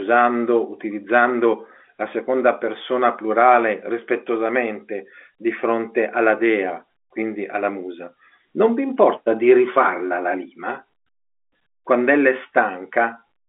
usando, utilizzando la seconda persona plurale rispettosamente di fronte alla dea, quindi alla musa. Non vi importa di rifarla la lima? Quando è stanca,